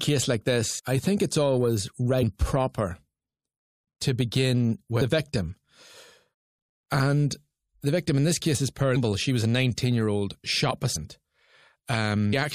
case like this, I think it's always right and proper to begin with the victim. And the victim in this case is Pearl Gamble. She was a 19 year old shop assistant. Um,